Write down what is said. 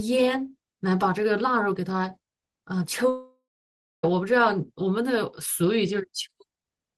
烟来把这个腊肉给它，呃，抽我不知道我们的俗语就是